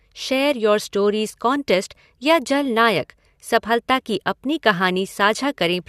share your stories contest या जल नायकः सफलता की अपनी कहानी साझा करें